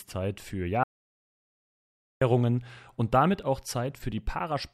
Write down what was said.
ist Zeit für Ehrungen und damit auch Zeit für die Parasportlerinnen